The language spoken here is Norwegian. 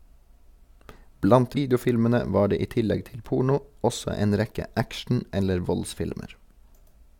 Blant videofilmene var det i tillegg til porno, også en rekke action- eller voldsfilmer.